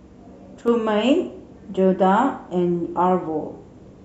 Trumaine Gerda and Arvo